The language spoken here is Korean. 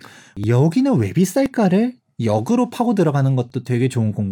여기는 왜 비쌀까를 역으로 파고 들어가는 것도 되게 좋은